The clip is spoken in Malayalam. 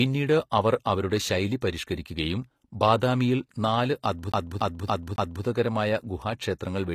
പിന്നീട് അവർ അവരുടെ ശൈലി പരിഷ്ക്കരിക്കുകയും ബാദാമിയിൽ നാല് അത്ഭുതകരമായ ഗുഹാ ക്ഷേത്രങ്ങൾ